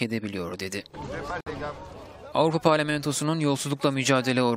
edebiliyor dedi. Avrupa Parlamentosu'nun yolsuzlukla mücadele